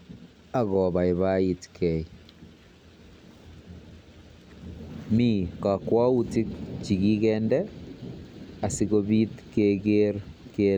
am kobaibaitgee Mii kokweutuk chekikende asikopit Keker kele